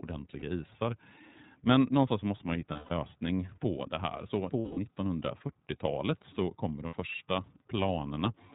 ordentliga isar. Men någonstans måste man hitta lösning på det här. Så på 1940-talet så kommer de första planerna